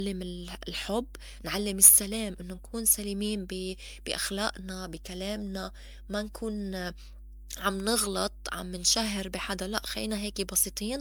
ال- الحُب، نعلّم السّلام إنّو نكون سليمين بي بأخلائنا، بي كلامنا، ما نكون عم نغلط عم نشهّر بي حدا لأ خلّينا هيكة بسيطين،